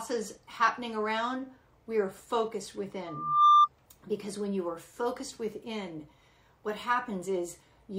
is happening around. We are focused within. Because when you are focused within, what happens is you